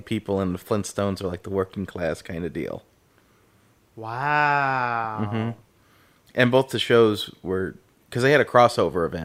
people and the Flintstones are like the working class kind of deal. Wow. Mm-hmm. And both the shows were because they had a crossover event